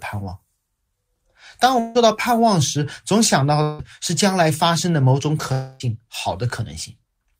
盼望》。当我说到盼望时，总想到是将来发生的某种可性，好的可能性。